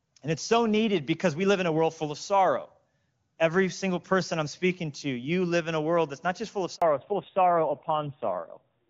And it's so needed because we live in a world full of sorrow. Every single person I'm speaking to, you live in a world that's not just full of sorrow, it's full of sorrow upon sorrow.